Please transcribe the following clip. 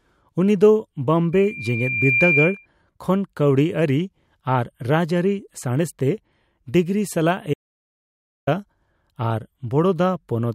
ᱩᱱᱤᱫᱚ ᱵᱚᱢᱵᱮ ᱡᱮᱜᱮᱫᱵᱤᱨᱫᱟᱹᱜᱟᱲ ᱠᱷᱚᱱ ᱠᱟᱹᱣᱰᱤ ᱟᱹᱨᱤ ᱟᱨ ᱨᱟᱡᱟᱹᱨᱤ ᱥᱟᱸᱬᱮᱥ ᱛᱮ ᱰᱤᱜᱽᱨᱤ ᱥᱟᱞᱟᱜ ᱞᱮᱫᱟ ᱟᱨ ᱵᱚᱲᱚᱫᱟ ᱯᱚᱱᱯᱛ